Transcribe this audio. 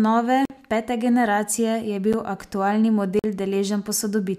nove, pete generacije je bil aktualni model deležen posodobitve.